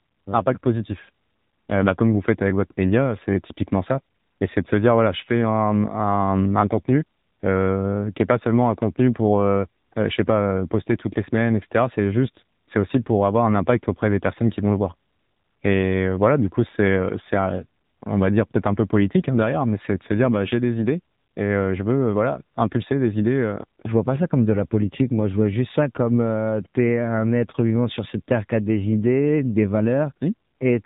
impact positif. Euh, bah, comme vous faites avec votre média, c'est typiquement ça. Et c'est de se dire, voilà, je fais un, contenu euh, qui n'est pas seulement un contenu pour, euh, euh je sais pas, poster toutes les semaines, etc. C'est juste, c'est aussi pour avoir un impact auprès des personnes qui vont le voir. Et voilà, du coup, c'est, on va dire, peut-être un peu politique hein, derrière, mais c'est de se dire, bah, j'ai des idées et je veux voilà impulser des idées. Je Je vois pas ça comme de la politique, moi je vois juste ça comme tu es un être vivant sur cette terre qui a des idées, des valeurs. Hum et